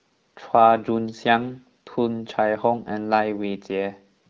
Chua Joon Siang Tung Chye Hong and Lai Weijie